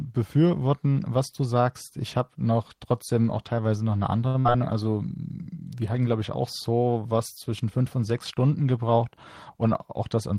befürworten, was du sagst. Ich habe noch trotzdem auch teilweise noch eine andere Meinung. Also wir haben, glaube ich, auch so was zwischen fünf und sechs Stunden gebraucht und auch das an